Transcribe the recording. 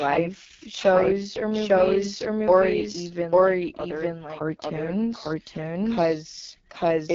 life type shows or movies or even like other cartoons cuz